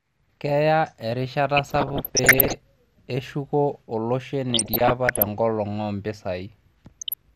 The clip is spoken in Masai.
Keya erishata sapuk pee eshuko olosho enetii apa tengolon oo mpisai